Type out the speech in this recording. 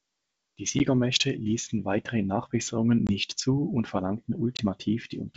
Die Siegermächte ließen weitere Nachbesserungen nicht zu und verlangten ultimativ die